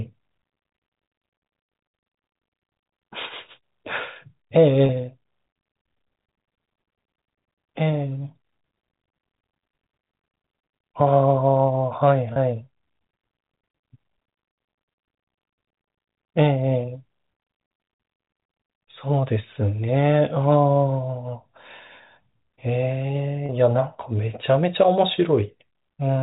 い、ええ、ええ、ええああ、はいはい。ええ、そうですね。ああ、ええ、いや、なんかめちゃめちゃ面白い。う